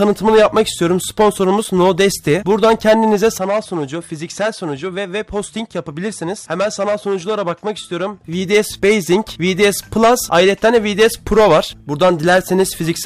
tanıtımını yapmak istiyorum. Sponsorumuz Nodesti. Buradan kendinize sanal sunucu, fiziksel sunucu ve web hosting yapabilirsiniz. Hemen sanal sunuculara bakmak istiyorum. VDS Basic, VDS Plus, ayrıca de VDS Pro var. Buradan dilerseniz fiziksel